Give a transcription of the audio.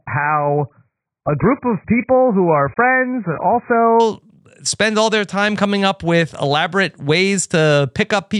how a group of people who are friends also spend all their time coming up with elaborate ways to pick up